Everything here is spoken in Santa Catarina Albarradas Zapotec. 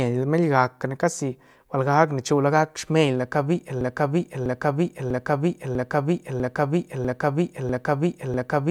meil- meil gac ne casi bal gac ne choch la gac smeil la cabi